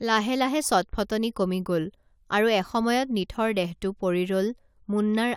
লাহে লাহে চটফটনি কমি গল আৰু এসময়ত নিথৰ দেহটো পৰি ৰল মুন্নাৰ